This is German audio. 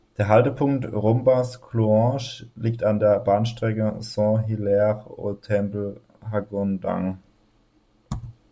Der Haltepunkt Rombas-Clouange liegt an der Bahnstrecke Saint-Hilaire-au-Temple–Hagondange.